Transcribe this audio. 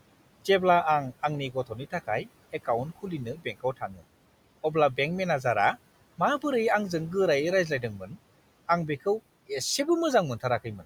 जेब्ला आं आंनि गथ'नि थाखाय एकाउन्ट खुलिनो बेंकआव थाङो, अब्ला बेंक मेनेजारआ माबोरै आंजों गोरायै रायज्लायदोंमोन, आं बेखौ एसेबो मोजां मोनथाराखैमोन।